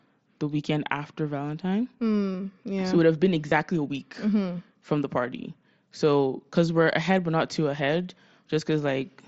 the weekend after Valentine. Mm, yeah. So it would have been exactly a week mm-hmm. from the party. So because we're ahead, we're not too ahead, just because like